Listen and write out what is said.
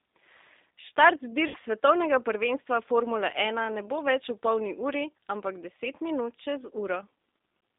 Štart dirk svetovnega prvenstva formule ena ne bo več ob polni uri, ampak deset minut čez uro.